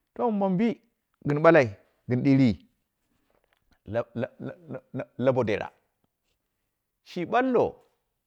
To min bii gɨn ɓakai gɨn ɗiiri, la- la- la- la boɗera, shi bullo,